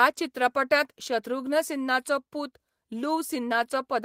चित्रपटांत शत्रुघ्न सिन्हाचो पूत लुव सिन्हाचो